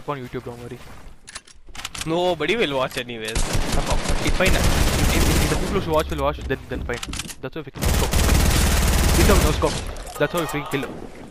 on YouTube, don't worry. Nobody will watch anyways. It's fine. If, if, if the people who watch will watch, then then fine. That's how we can no scope. That's how we can kill them.